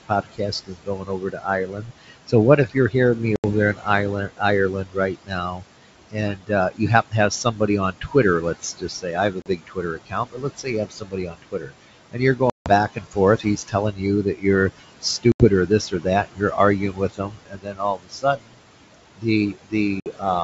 podcast is going over to Ireland. So what if you're hearing me over there in Ireland, Ireland right now, and uh, you happen to have somebody on Twitter, let's just say I have a big Twitter account, but let's say you have somebody on Twitter and you're going back and forth. He's telling you that you're stupid or this or that, and you're arguing with him. And then all of a sudden, the the uh,